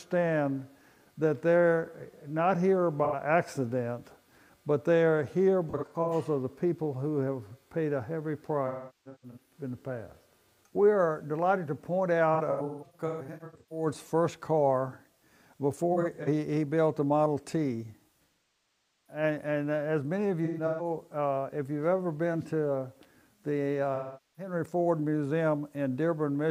understand that they're not here by accident, but they are here because of the people who have paid a heavy price for them in the, in the past. We are delighted to point out a replica of Henry Ford's first car before he, he built the Model T. and, and, as many of you know, uh, if you've ever been to the uh, Henry Ford Museum in Dearborn,